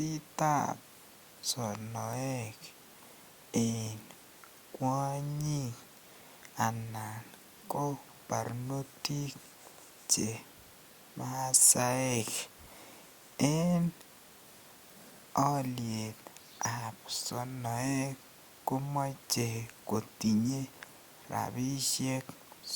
kasitab sonoek en kwonyik anan ko barnotik che masaek en olietab sonoek komoche kotinye rabishek